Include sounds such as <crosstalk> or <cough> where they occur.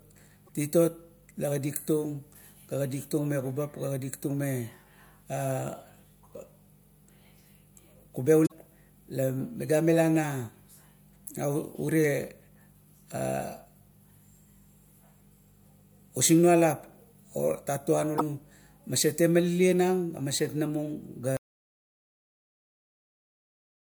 titot la kadiktung la kadiktung me kubap, kadiktung me <hesitation> kubeulap la megamela na, na ure a usingualip otatuan ganu, maset, temamalian nang ga maset namung,